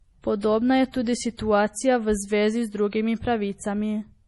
Podobna je tudi situacija v zvezi z drugimi pravicami.